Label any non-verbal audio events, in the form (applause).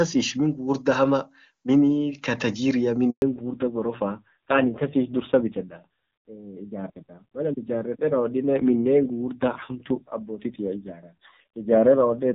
kas ishi min gugurda hama, min (hesitation) katajiria minnen gugurda gorofaa kaan kas ish dursa biteddaa ijarredaa malan ijarrede rawwodinen minen gugurda hamtu abboti tiya ijara, (hesitation) ijarre rawodet